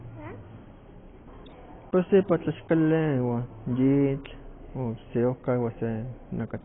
pues ipa tlaxkali wan yitl o si ohka iwa se